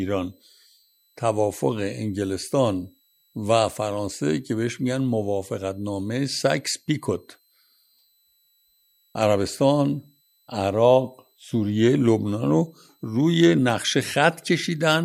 ایران توافق انگلستان و فرانسه که بهش میگن موافقت نامه سکس پیکوت عربستان عراق سوریه لبنان رو روی نقشه خط کشیدن